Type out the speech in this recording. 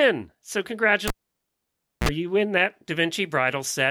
Finn. So, congratulations You win that Da Vinci bridle set.